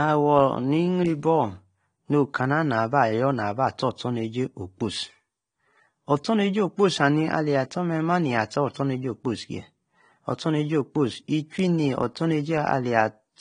Awor ni-rrie-bon, no-kona na aba-yor, na-ba stor-stirnejie, okpsi, ostronejie okposi anni, ala-eyi at-stor, maa, ne-eyi aa-stor-ostornejie, aliaa-atie